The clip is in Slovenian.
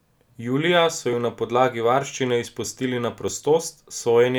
Julija so ju na podlagi varščine izpustili na prostost, sojenje